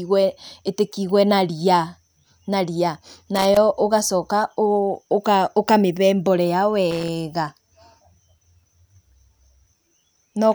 ndĩgatigwo na ria, na ria, nayo ũgacoka ũkamĩhe mbolea wega na